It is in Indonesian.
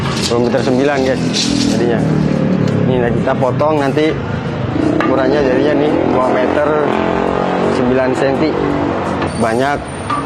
dua meter sembilan guys jadinya ini kita potong nanti ukurannya jadinya nih dua meter sembilan senti banyak